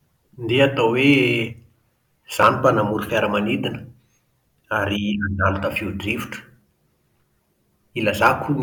Ndeha hatao hoe izaho no mpanamory fiaramanidina, ary mandalo tafio-drivotra. Ilazako